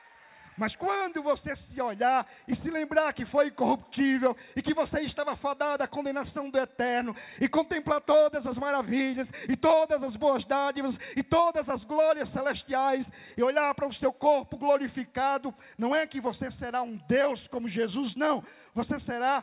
Mas quando você se olhar e se lembrar que foi incorruptível e que você estava fadado à condenação do eterno e contemplar todas as maravilhas e todas as boas dádivas e todas as glórias celestiais e olhar para o seu corpo glorificado, não é que você será um Deus como Jesus, não. Você será